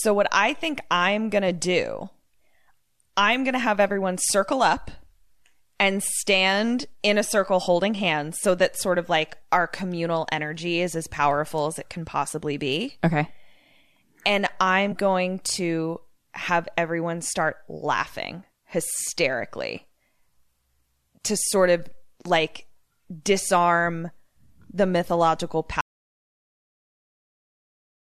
what I think I'm going to do, I'm going to have everyone circle up and stand in a circle holding hands so that sort of like our communal energy is as powerful as it can possibly be. Okay. And I'm going to have everyone start laughing hysterically to sort of like disarm the mythological power